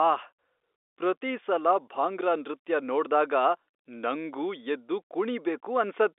ಆಹ್! ಪ್ರತೀ ಸಲ ಭಾಂಗ್ರಾ ನೃತ್ಯ ನೋಡ್ದಾಗ ನಂಗೂ ಎದ್ದು ಕುಣೀಬೇಕು ಅನ್ಸತ್ತೆ.